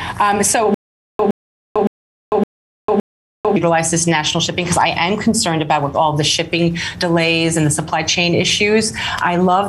Um, so what, utilize this national shipping because I am concerned about with all the shipping delays and the supply chain issues. I love